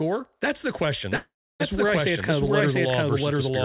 score? That's the question. This is where I say it's kind of the letter of the law versus the spirit